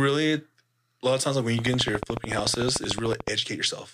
really a lot of times, like when you get into your flipping houses, is really educate yourself.